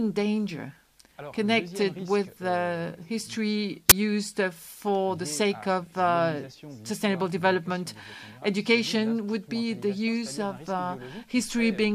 danger connected with the uh, euh, history used uh, for the sake of uh, sustainable development education would be the use of uh, history being